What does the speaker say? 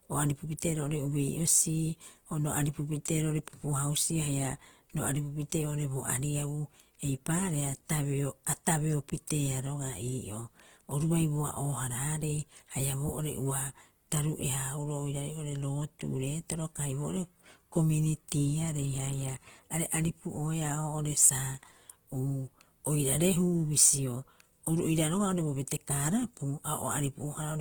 O aripupitee roo'ore ubei'osii ro aripupite roo'ore popohasii haia ro aripupitee roo'ore bo ariabuu eipaareha a tabeopitee roga'a ii'oo oru bai boa'oo- haraarei haia boo'ore ua taruu'e- haahuroo oiraarei oo'ore lotuu reetoro kai boo'ore kominitiarei haia. Are aeipu'oea o saa oirarehuu bisio oru oira roga'a bo betekaarapiu a o aripu- haaboroo